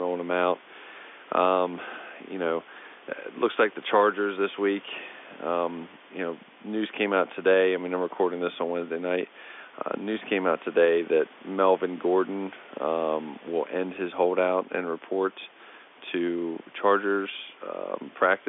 rolling him out. Um, you know, it looks like the Chargers this week. Um, you know, news came out today. I mean, I'm recording this on Wednesday night. Uh, news came out today that Melvin Gordon um, will end his holdout and report to Chargers um,